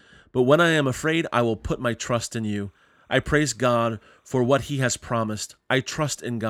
But when I am afraid, I will put my trust in you. I praise God for what he has promised. I trust in